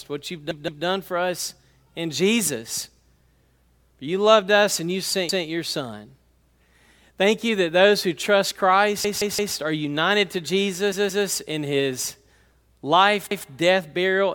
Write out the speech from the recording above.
what you've done for us in Jesus. You loved us and you sent your Son. Thank you that those who trust Christ are united to Jesus in his life, death, burial,